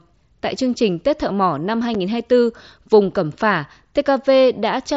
Tại chương trình Tết Thợ Mỏ năm 2024, vùng Cẩm Phả, TKV đã trao